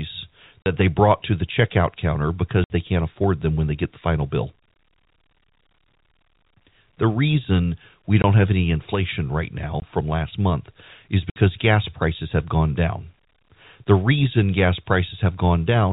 that they brought to the checkout counter because they can't afford them when they get the final bill. The reason we don't have any inflation right now from last month is because gas prices have gone down. The reason gas prices have gone down